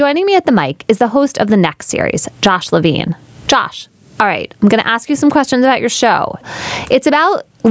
joining me at the mic is the host of the next series, Josh Levin. Josh, all right, I'm going to ask you some questions about your show. It's about